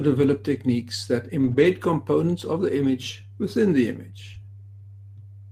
developed techniques that embed components of the image within the image.